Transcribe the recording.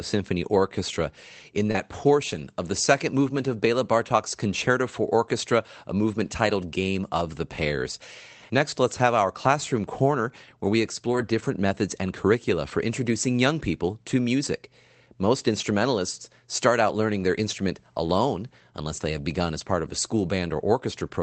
Symphony Orchestra in that portion of the second movement of Bela Bartok's Concerto for Orchestra, a movement titled Game of the Pairs. Next, let's have our classroom corner where we explore different methods and curricula for introducing young people to music. Most instrumentalists start out learning their instrument alone, unless they have begun as part of a school band or orchestra